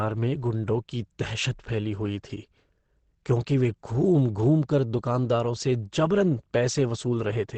में गुंडों की दहशत फैली हुई थी, क्योंकि वे घूम घूमकर दुकानदारों से ज़बरन पैसे वसूल रहे